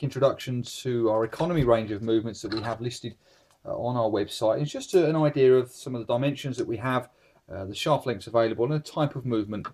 introduction to our economy range of movements that we have listed uh, on our website. It's just a, uh, an idea of some of the dimensions that we have, uh, the shaft lengths available and the type of movement